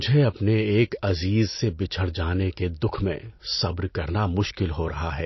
مجھے اپنے ایک عزیز سے بچھڑ جانے کے دُکھ میں صبر کرنا مشکل ہو رہا ہے۔